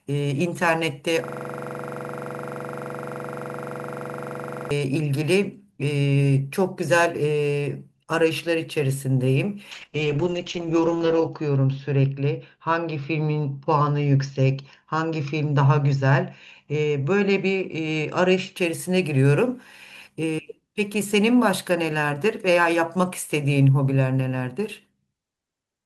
e, internette ilgili e, çok güzel e, arayışlar içerisindeyim. E, bunun için yorumları okuyorum sürekli. Hangi filmin puanı yüksek, hangi film daha güzel. E, böyle bir e, arayış içerisine giriyorum. E, peki senin başka nelerdir veya yapmak istediğin hobiler nelerdir?